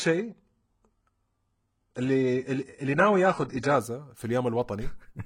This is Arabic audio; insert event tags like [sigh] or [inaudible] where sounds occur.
شيء اللي اللي ناوي ياخذ اجازه في اليوم الوطني [laughs]